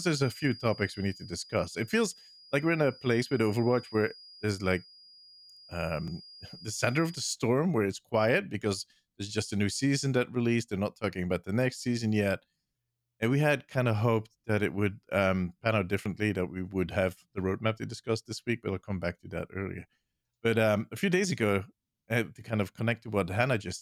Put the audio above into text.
there's a few topics we need to discuss. It feels like we're in a place with Overwatch where there's like um, the center of the storm where it's quiet because there's just a new season that released. They're not talking about the next season yet, and we had kind of hoped that it would um, pan out differently, that we would have the roadmap to discuss this week. But I'll come back to that earlier. But um, a few days ago, uh, to kind of connect to what Hana just